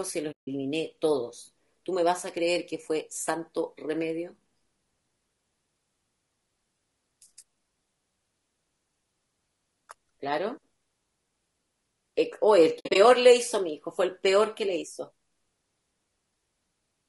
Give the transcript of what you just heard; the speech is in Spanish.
se los eliminé todos. ¿Tú me vas a creer que fue santo remedio? Claro. Eh, O el que peor le hizo a mi hijo, fue el peor que le hizo.